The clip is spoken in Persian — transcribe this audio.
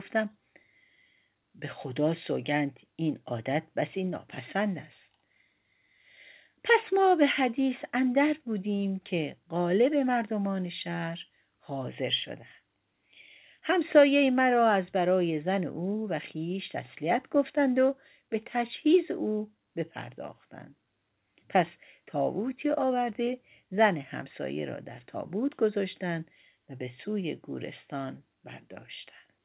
گفتم به خدا سوگند این عادت بسی ناپسند است پس ما به حدیث اندر بودیم که غالب مردمان شهر حاضر شدند همسایه مرا از برای زن او و خیش تسلیت گفتند و به تجهیز او بپرداختند پس تابوتی آورده زن همسایه را در تابوت گذاشتند و به سوی گورستان برداشتند